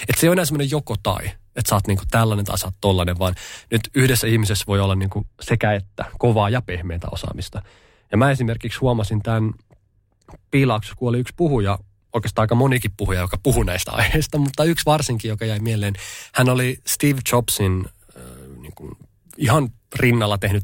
Että se ei ole enää semmoinen joko tai, että sä oot niinku tällainen tai sä oot tollainen, vaan nyt yhdessä ihmisessä voi olla niinku sekä että kovaa ja pehmeitä osaamista. Ja mä esimerkiksi huomasin tämän piilauksessa kuoli yksi puhuja, oikeastaan aika monikin puhuja, joka puhui näistä aiheista, mutta yksi varsinkin, joka jäi mieleen. Hän oli Steve Jobsin äh, niin kuin ihan rinnalla tehnyt